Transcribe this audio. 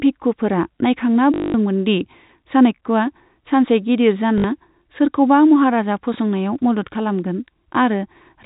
भिक्षुफोरा नायखांना बुंदोंमोन दि चाणक्यआ सानसे गिदिर जाना सोरखौबा महाराजा फसंनायाव मदद खालामगोन आरो